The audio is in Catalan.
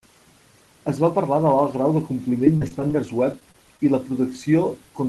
Es va parlar de l'alt grau de compliment d'estàndards web i la protecció